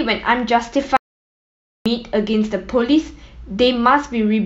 when unjustified made against the Police they must be